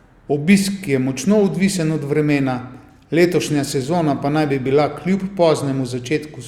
Obisk je močno odvisen od vremena, letošnja sezona pa naj bi bila kljub poznemu začetku